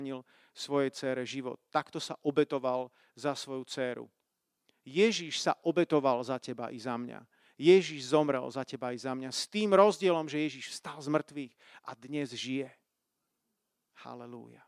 svojej cére život. Takto sa obetoval za svoju dceru. Ježíš sa obetoval za teba i za mňa. Ježíš zomrel za teba i za mňa. S tým rozdielom, že Ježíš vstal z mŕtvych a dnes žije. Halelúja.